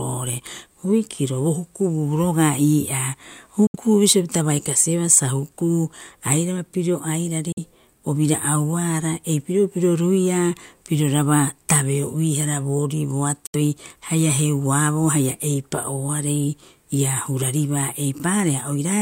oo'ore. Boikiro bo hukubu roga'a ii'aa, hukubu bisio pita bae kasi'iiba sa huku, airaba pirio airaarei, o bira auraaeea ei pirio- pirio airaarei o bira auraaea ei'piro- piroruia, piro raba tabeoruihara boorii boatoi, haia heuaabo, haia eipao oo'arei ii'aa uu raribaa eipaareha oirahaarea